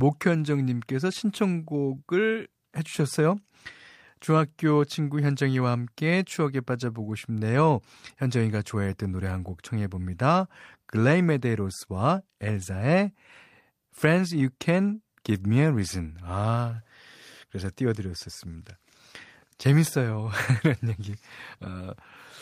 목현정님께서 신청곡을 해주셨어요. 중학교 친구 현정이와 함께 추억에 빠져보고 싶네요. 현정이가 좋아했던 노래 한 곡 청해봅니다. 글레이메데로스와 엘사의 Friends You Can Give Me a Reason. 아, 그래서 띄워드렸었습니다. 재밌어요. 이런 얘기. 어,